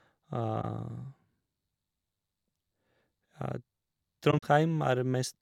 Trondheim er mest